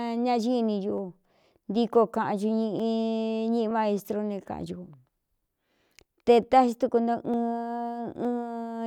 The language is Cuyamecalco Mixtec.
ñagini ñu ntíko kaꞌan ñu ñꞌ ñiꞌi maestrú ne kaꞌan ñu te tá xi tuku nto ɨn n